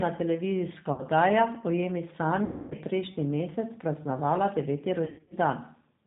televizijska oddaja Ujemi sanje prejšnji mesec praznovala deveti rojstni dan.